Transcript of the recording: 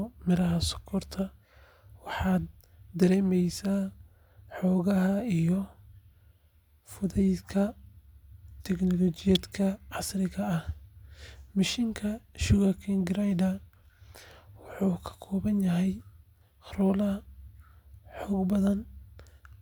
miiraha sonkorta, waxaad dareemeysaa xoogga iyo fudaydka tiknoolajiyadda casriga ah. Mishiinka sugarcane grinder wuxuu ka kooban yahay rollers xoog badan